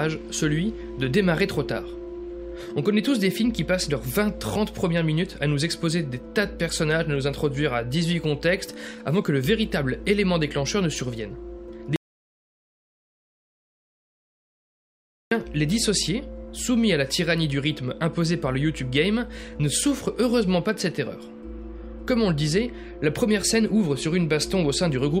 celui de démarrer trop tard. On connaît tous des films qui passent leurs 20-30 premières minutes à nous exposer des tas de personnages, à nous introduire à 18 contextes, avant que le véritable élément déclencheur ne survienne. Des bien, les dissociés, soumis à la tyrannie du rythme imposé par le YouTube Game, ne souffrent heureusement pas de cette erreur. Comme on le disait, la première scène ouvre sur une baston au sein du regroupement